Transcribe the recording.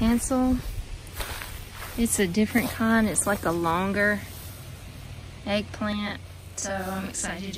Hansel. It's a different kind. It's like a longer eggplant. So I'm excited to